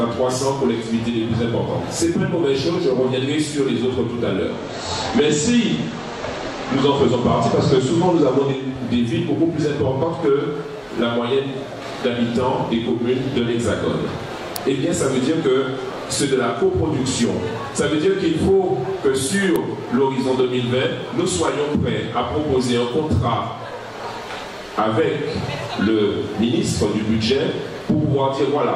à 300 collectivités les plus importantes. C'est pas une mauvaise chose, je reviendrai sur les autres tout à l'heure. Mais si nous en faisons partie, parce que souvent nous avons des, des villes beaucoup plus importantes que la moyenne d'habitants des communes de l'Hexagone, eh bien ça veut dire que c'est de la coproduction. Ça veut dire qu'il faut que sur l'horizon 2020, nous soyons prêts à proposer un contrat avec le ministre du budget pour pouvoir dire voilà,